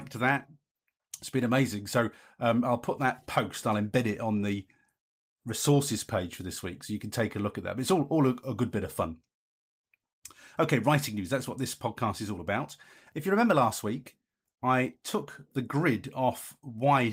that. It's been amazing. So um, I'll put that post. I'll embed it on the resources page for this week, so you can take a look at that. But it's all all a, a good bit of fun. Okay, writing news. That's what this podcast is all about. If you remember last week, I took the grid off wide